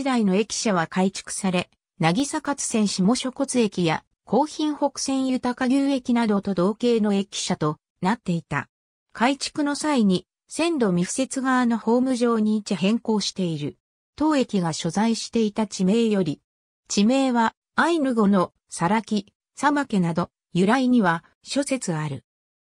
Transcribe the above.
代の駅舎は改築され、渚勝線下諸骨駅や高品北線豊か牛駅などと同型の駅舎となっていた。改築の際に線路未付設側のホーム上に位置変更している。当駅が所在していた地名より、地名はアイヌ語のサラキ、サマケなど由来には諸説ある。